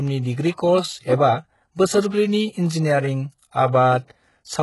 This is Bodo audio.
थामनि डिग्री क'र्स एबा बोसोर ब्रैनि इंजीनियारिंग/आबाद/सावस्रिनि